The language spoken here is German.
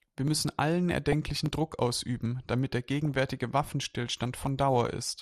Wir müssen allen erdenklichen Druck ausüben, damit der gegenwärtige Waffenstillstand von Dauer ist.